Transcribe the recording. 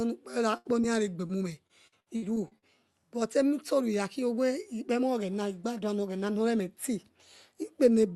onukperekpo rera egbe mume iru but eni gberera khiowe ikpemoghona igbadio ogheri anorome ot ikpenebi